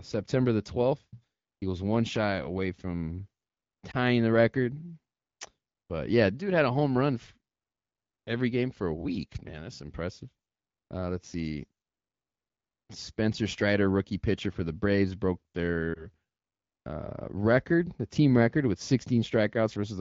September the twelfth. He was one shy away from tying the record. But yeah, dude had a home run every game for a week. Man, that's impressive. Uh, let's see. Spencer Strider, rookie pitcher for the Braves, broke their uh, record, the team record, with 16 strikeouts versus the